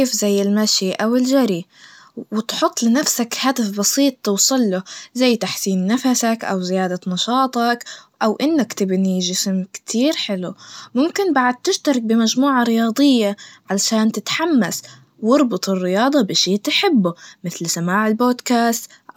زي المشي أو الجري, وا- وتحط لنفسك هدف بسيط توصل له, زي تحسين نفسك أو زيادة نشاطك, أو إنك تبني جسم كتير حلو, وممكن بعد تشترك بمجموعة رياضية, علشان تتحمس, واربط الرياضة بشي بتحبه, مثل سماع البودكاست,